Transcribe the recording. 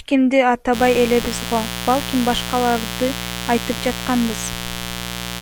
кимди атабай элебиз го, балким башкаларды айтып жатканбыз.